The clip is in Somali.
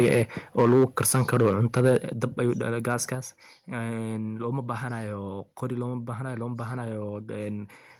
eh oo lugu karsan karo cuntada dab ayu dhala gaskaas en loma bahanayo qori, loma bahanayo